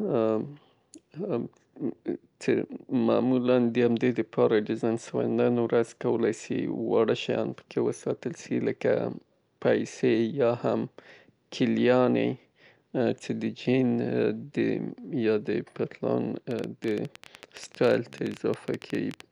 په اصل کې د ساتونو د ساتلو د پاره جوړ سوی ، نن ورځ معمولا د کوچنیو شیانو د ساتلو لپاره لکه سکې کلیانې او یا هم د نورو کوچنیانو شیانو د ساتلو لپاره